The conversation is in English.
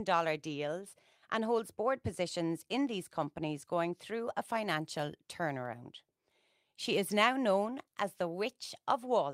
dollar deals and holds board positions in these companies going through a financial turnaround. She is now known as the Witch of Wall